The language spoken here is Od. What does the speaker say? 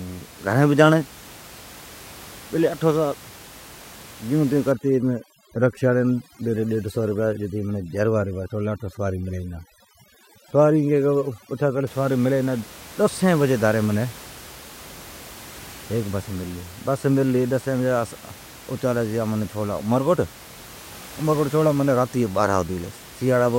رکشین ڈیلا ڈیڈھ سئو روپیا منین جھرواری چھوڑلا، اٹھو سواری نہ ملی۔ انگی انگی فرلا منین سواری نا ملی، ڈسین بجی دھاری منین ھیک بس مللی اوی منین چھوڑلا عمرکوٹ۔ اٹھی الا راتی جی بارھن ھتی گلا سیاڑا